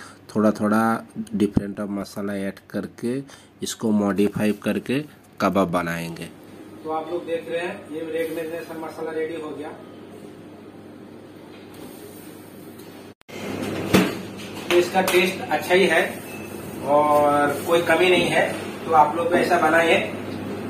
थोड़ा थोड़ा different of masala add करके इसको मॉडिफाई करके कबाब बनाएंगे तो आप लोग देख रहे हैं ये मसाला रेडी हो गया तो इसका टेस्ट अच्छा ही है और कोई कमी नहीं है तो आप लोग ऐसा बनाइए